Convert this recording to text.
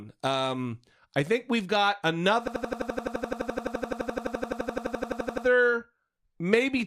Um, I think we've got another, maybe